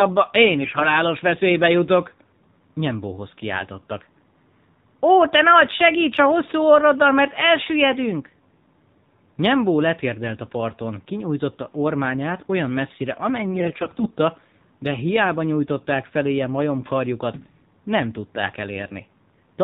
iszabba, én is halálos veszélybe jutok. Nyembóhoz kiáltottak. Ó, te nagy, segíts a hosszú orroddal, mert elsüllyedünk! Nyembó letérdelt a parton, kinyújtotta ormányát olyan messzire, amennyire csak tudta, de hiába nyújtották feléje majom karjukat, nem tudták elérni.